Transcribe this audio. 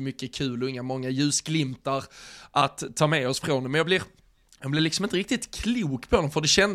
mycket kul och inga många ljusglimtar att ta med oss från den. Men jag blir jag blev liksom inte riktigt klok på den för det kändes